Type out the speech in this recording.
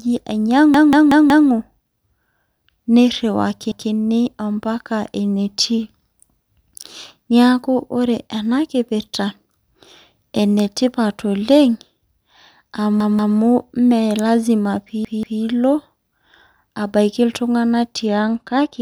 naibainyangu niriwakini ambaka enetii neakubore enakipirta na enetipat oleng me lasima pilo abaki ltunganak tiang kake imir ake